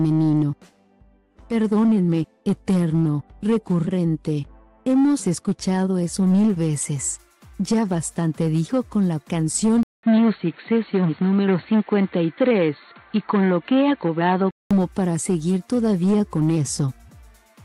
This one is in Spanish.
femenino perdónenme, eterno, recurrente. Hemos escuchado eso mil veces. Ya bastante dijo con la canción Music Sessions número 53, y con lo que ha cobrado como para seguir todavía con eso.